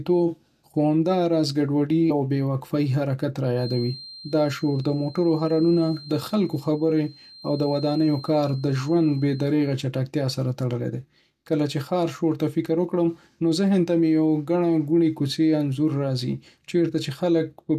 ژونديتوب، خو همداراز ګډوډي او بې‌وقفې حرکت رايادوي. دا شور د موټرو هارنونه، خلکو خبرې، د ودانیو کار، او د ژوند بې‌درېغه چټکتیا سره تړلی دی. کله چې د ښار شور ته فکر وکړم، نو ذهن ته مې د یوې ګڼه ګوڼې کوڅې انځور راځي — چیرته چې خلک په